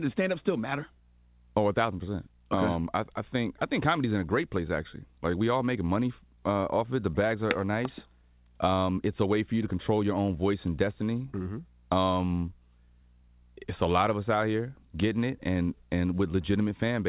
stand up still matter? Oh, a thousand percent. Okay. Um, I, I think I think comedy's in a great place actually. Like we all making money uh, off of it. The bags are, are nice. Um, it's a way for you to control your own voice and destiny. Mm-hmm. Um, it's a lot of us out here getting it and and with legitimate fan